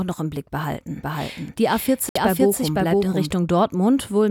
noch im Blick behalten. Die A40 bei Bochum bleibt in Richtung Dortmund wohl